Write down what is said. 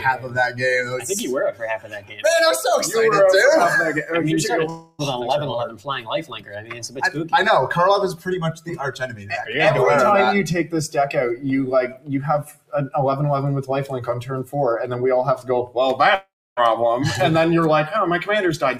half of that game. Was, I think you were out for half of that game. Man, I was so excited, dude. I mean, you, started with an 11 11 flying lifelinker. I mean, it's a bit spooky. I, I know. Karlov is pretty much the arch enemy. Every time you take this deck out, you like you have an 11 11 with lifelink on turn four, and then we all have to go, well, that's problem. and then you're like, oh, my commander's died